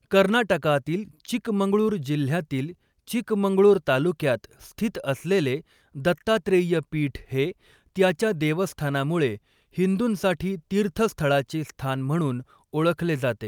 कर्नाटकातील चिकमंगळूर जिल्ह्यातील चिकमंगळूर तालुक्यात स्थित असलेले दत्तात्रेय पीठ हे त्याच्या देवस्थानामुळे हिंदूंसाठी तीर्थस्थळाचे स्थान म्हणून ओळखले जाते.